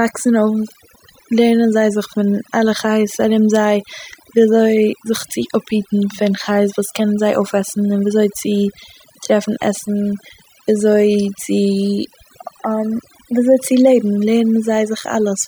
וואקסען אויף לערנען זיי זיך פון אלע חיות ארום זיי וויזוי זיך צו אפהיטן פון חיות וואס קענען זיי אויפעסן, און ווי אזוי צו טרעפן עסן וויזוי צו וויזוי צו לעבן לערנען זיי זיך אלעס